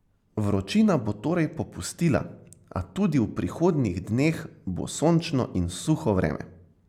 Vročina bo torej popustila, a tudi v prihodnjih dneh bo sončno in suho vreme.